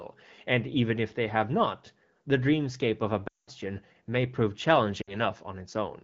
and even if they have not, the dreamscape of a bastion may prove challenging enough on its own.